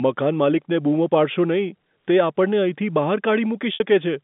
મકાનમાલિકને બૂમો પાડશો નહીં. તે આપણને અહીંથી બહાર કાઢી મૂકી શકે છે.